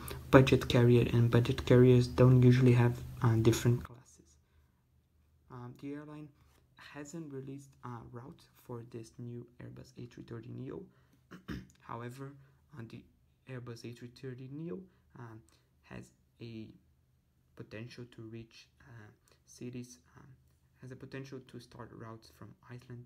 budget carrier, and budget carriers don't usually have uh, different classes. Um, the airline hasn't released a route for this new Airbus A330neo, However, on the Airbus A330neo um, has a potential to reach uh, cities, um, has a potential to start routes from Iceland